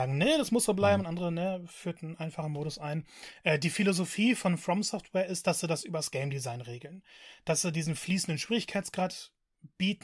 sagen, nee, das muss so bleiben, mhm. andere, ne, führt einen einfachen Modus ein. Äh, die Philosophie von From Software ist, dass sie das übers Game Design regeln. Dass sie diesen fließenden Schwierigkeitsgrad bieten